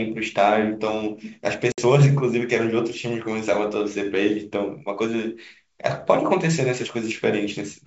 ir para o estádio, então as pessoas, inclusive, que eram de outros times, começavam a torcer para eles, então uma coisa... é, Pode acontecer nessas coisas diferentes nesse,